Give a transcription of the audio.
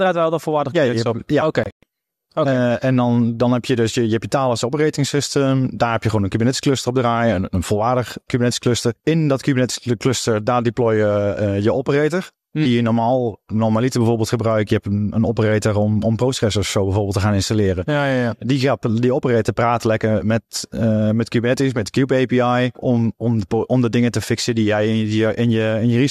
draait wel dan volwaardig ja, Kubernetes Ja. Oké. Eh, en dan, dan heb je dus je, je hebt operating system. Daar heb je gewoon een Kubernetes cluster op draaien. Een, een volwaardig Kubernetes cluster. In dat Kubernetes cluster, daar deploy je eh, je operator. Hm. Die je normaal, normaliter bijvoorbeeld gebruikt. Je hebt een, operator om, om of zo bijvoorbeeld te gaan installeren. Ja, ja, ja. Die, gaat, die operator praat lekker met, eh, met Kubernetes, met kube API. Om, om, om de dingen te fixen die jij in je, in je, in je